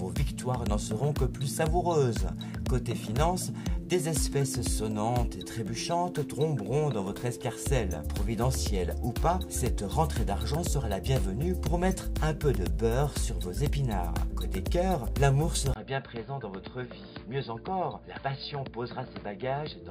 Vos victoires n'en seront que plus savoureuses. Côté finance, des espèces sonnantes et trébuchantes tromberont dans votre escarcelle, providentielle ou pas, cette rentrée d'argent sera la bienvenue pour mettre un peu de beurre sur vos épinards. Côté cœur, l'amour sera bien présent dans votre vie. Mieux encore, la passion posera ses bagages dans